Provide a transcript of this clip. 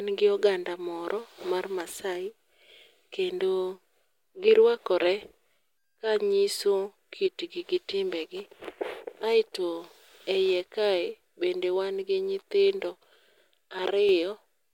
gi oganda moro mar Maasai kendo girwakore kanyiso kitgi gi timbegi. Aeto eiye kae bende wan gi nyithindo ariyo